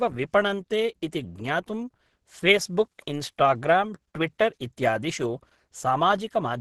विपणन्ते इति ज्ञातुं Facebook, Instagram, Twitter इत्यादिषु सामाजिकमाध्यमानां